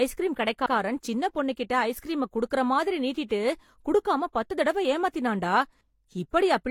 ice cream கடைக்காரன், சின்ன பொண்ணுகிட்ட ஐஸ்க்ரீமை குடுக்கற மாதிரி நீட்டிட்டு, குடுக்காம பத்து தடவை ஏமாத்தினான்டா... இப்படியா